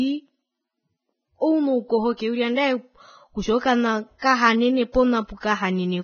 ouna oukohoke uriri nandae kutja okana kahanene pona pu kahanene